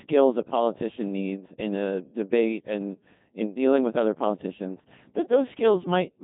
skills a politician needs in a debate and in dealing with other politicians, that those skills might